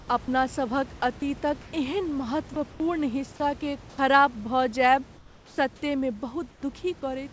अपनासभक अतीतक एहन महत्वपूर्ण हिस्साकेँ खराप भऽ जायब सत्तेमे बहुत दुखी करैत